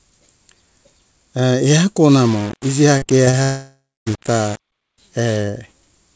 errr ehako namo iji ah keha amita err